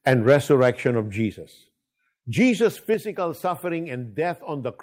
and Resurrection of Jesus. Jesus' physical suffering and death on the